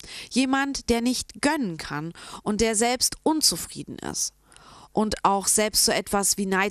Jemand, der nicht gönnen kann und der selbst unzufrieden ist. Und auch selbst so etwas wie Neid